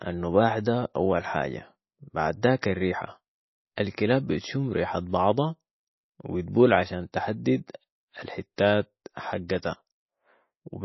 النباح ده اول حاجة. بعداك الريحه الكلاب بتشم ريحة بعضها وبتبول عشان تحدد الحتات حقتها ،